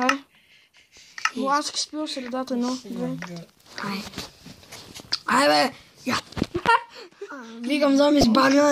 Хайде. Ласки спил средата, но. Хайде. Хайде, бе! Я! Викам, зоми с багна,